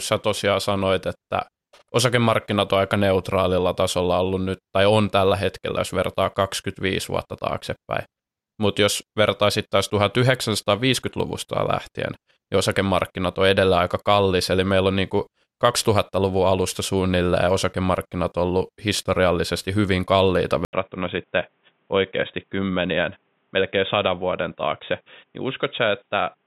sä tosiaan sanoit, että osakemarkkinat on aika neutraalilla tasolla ollut nyt, tai on tällä hetkellä, jos vertaa 25 vuotta taaksepäin. Mutta jos vertaisit taas 1950-luvusta lähtien, niin osakemarkkinat on edellä aika kallis, eli meillä on niin kuin 2000-luvun alusta suunnilleen osakemarkkinat ollut historiallisesti hyvin kalliita verrattuna sitten oikeasti kymmenien melkein sadan vuoden taakse, niin uskot sä, että